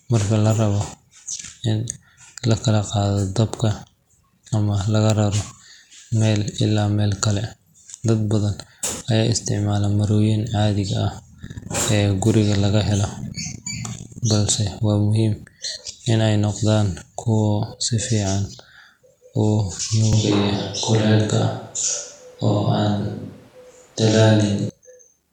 marka la rabo in laga qaado dabka ama laga raro meel ilaa meel kale. Dad badan ayaa isticmaala marooyinka caadiga ah ee guriga laga helo, balse waa muhiim in ay noqdaan kuwo si fiican u nuugaya kulaylka oo aan dhalaalin